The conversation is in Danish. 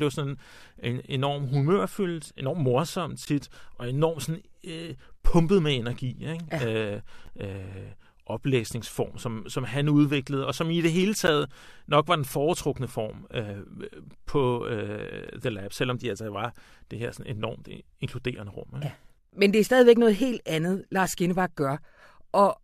blev sådan en enorm humørfyldt, enorm morsom tit, og enormt sådan, øh, pumpet med energi. Ikke? Ja. Øh, øh, oplæsningsform, som, som han udviklede, og som i det hele taget nok var den foretrukne form øh, på øh, The Lab, selvom de altså var det her sådan enormt inkluderende rum. Ikke? Ja. Men det er stadigvæk noget helt andet, Lars Skinnemark gør. Og